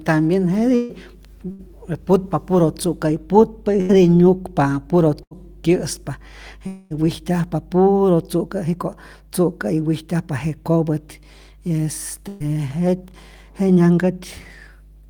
tambien jetij ä ä putpa puro tzu'kä'yi putpa y jetij nyukpa puro tzuk kyä'spa, wijtyajpap puro tzu'kä' jiko', tzu'kä'yi wijtyajpa je kopät, y este jet, jenyanhkätyi.